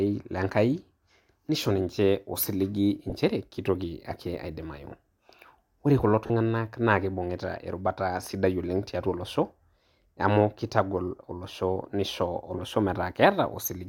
lenkai nisho ninche osiligi inchere keitoki ake aidimayu ,ore kulo tung'anak naa keibung'ita erubata sapuk oleng tiatua olosho amu keitagol olosho neisho olosho metaa keeta osiligi